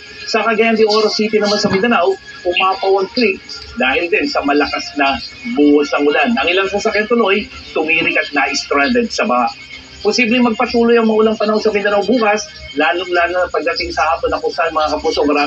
Sa Cagayan de Oro City naman sa Mindanao, umapaw ang creek dahil din sa malakas na buhos ng ulan. Ang ilang sasakyan tuloy, tumirik at na-stranded sa baha. Posibleng magpatuloy ang maulang panahon sa Mindanao bukas, lalo-lalo na pagdating sa hapon na kung mga kapuso maraming